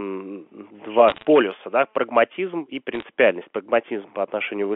два полюса, да, прагматизм и принципиальность. Прагматизм по отношению